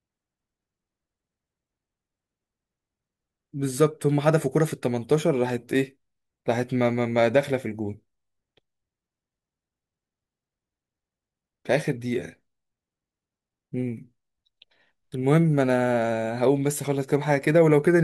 بالظبط هم حدفوا كورة في ال 18 راحت إيه راحت ما, ما, ما داخلة في الجون في آخر دقيقة مم. المهم أنا هقوم بس أخلص كام حاجة كده ولو كده